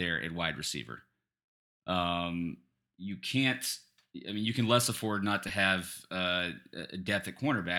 there at wide receiver. Um, you can't. I mean, you can less afford not to have uh, depth at cornerback